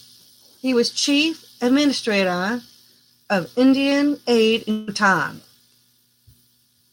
He was Chief administrator of Indian aid in Bhutan.